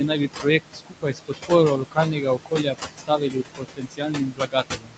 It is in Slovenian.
naj bi projekt skupaj s podporo lokalnega okolja predstavili potencialnim vlagateljem.